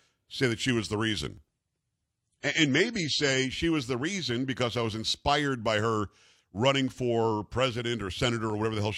say that she was the reason. And maybe say she was the reason because I was inspired by her running for president or senator or whatever the hell she